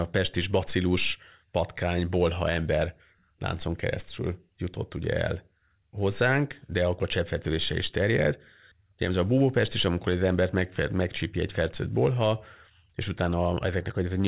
a pestis bacillus patkány, bolha ember láncon keresztül jutott ugye el hozzánk, de a kór cseppfertőzése is terjed. Ugye ez a búbópest is, amikor egy embert megfer, megcsípi egy fertőzött bolha, és utána ezeknek a, a